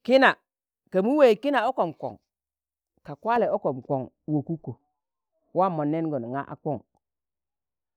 kina ka mu weeg kina ọkọm kọṇ ka kwaale okom kon wokukko, n'waa mon neengon nga a kon,